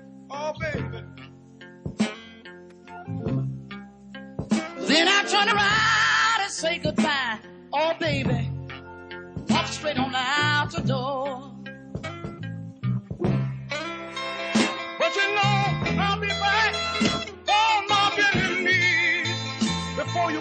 Oh, baby. Then I turn around and say goodbye. Oh, baby. Walk straight on out the door.